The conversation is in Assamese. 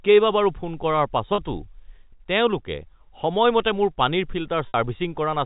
কেইবাবাৰো ফোন কৰাৰ পাছতো তেওঁলোকে সময়মতে মোৰ পানীৰ ফিল্টাৰ ছাৰ্ভিচিং কৰা